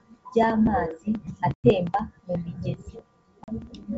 ry amazi atemba mu migezi